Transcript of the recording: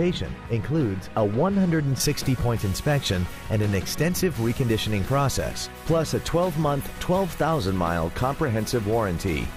includes a 160-point inspection and an extensive reconditioning process, plus a 12-month, 12,000-mile comprehensive warranty